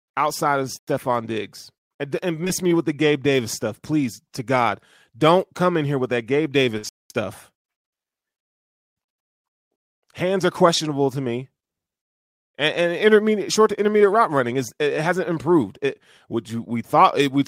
outside of Stefon Diggs. And, and miss me with the Gabe Davis stuff, please, to God. Don't come in here with that Gabe Davis stuff. Hands are questionable to me. And, and intermediate, short to intermediate route running is it hasn't improved. It would you we thought it, we